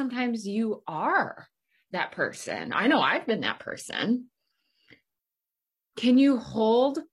sometimes you are that person. I know I've been that person. Can you hold